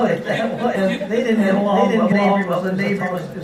put it that way. And they didn't get along well. neighbor was, was the talk of the